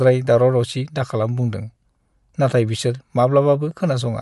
बांद्राय दावराव-दावसि दाखालाम बुंदों, नाथाय बिसोर माब्लाबाबो खोनासङा!